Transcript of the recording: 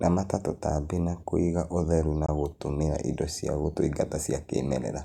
Ramata tũtambi na kuiga ũtheru na gũtũmĩra indo cia gũtũingata cia kĩmerera